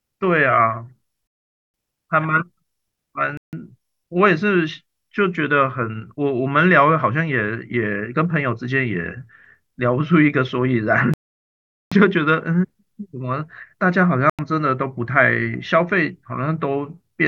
对啊。还蛮蛮，我也是就觉得很，我我们聊好像也也跟朋友之间也聊不出一个所以然，就觉得嗯，怎么大家好像真的都不太消费，好像都